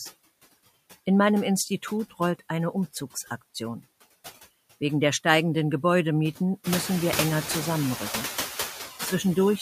In meinem Institut rollt eine Umzugsaktion. Wegen der steigenden Gebäudemieten müssen wir enger zusammenrücken. Zwischendurch